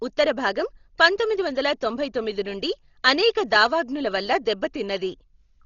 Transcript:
ఉత్తర భాగం పంతొమ్మిది వందల తొంభైతొమ్మిది నుండి అనేక దావాగ్నుల వల్ల దెబ్బతిన్నది.